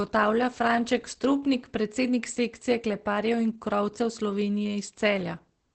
ugotavlja Franček Stropnik, predsednik sekcije kleparjev in krovcev Slovenije iz Celja.